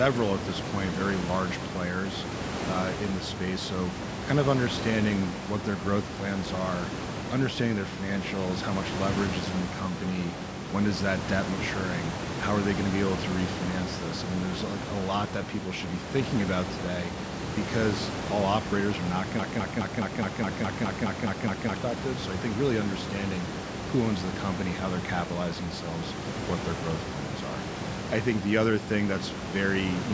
at this point very large players uh, in the space. So kind of understanding what their growth plans are understanding their financials, how much leverage is in the company, when is that debt maturing, how are they going to be able to refinance this? I mean, there's like a lot that people should be thinking about today because all operators are not going perspective. So I think really understanding who owns the company, how they're capitalizing themselves, what their growth plans are. I think the other thing that's very, you